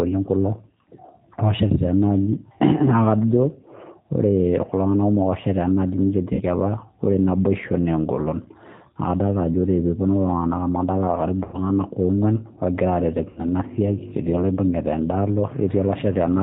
kulo oshetita ena ajii naa kajo ore kulo tung'ana oshetita ena ajii netejooki apa ore naboisho naa egolon naa kadolita Ajo ore pee epuonu kulo tung'ana amu adolita iltung'ana ong'uan ogira aretokino ena siai eti